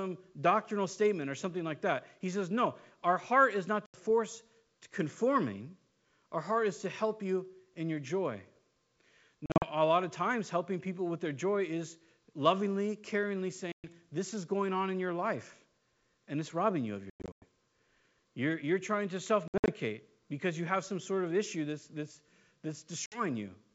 doctrinal statement or something like that. He says, No, our heart is not force conforming, our heart is to help you in your joy. Now, a lot of times, helping people with their joy is lovingly, caringly saying, This is going on in your life, and it's robbing you of your joy. You're, you're trying to self medicate because you have some sort of issue that's, that's, that's destroying you.